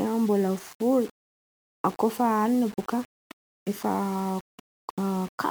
ten̈a vory. Koa fa alin̈y bôka, efa a-